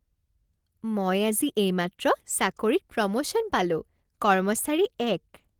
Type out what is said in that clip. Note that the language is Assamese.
মই আজি এইমাত্ৰ চাকৰিত প্ৰমোশ্যন পালোঁ। কৰ্মচাৰী এক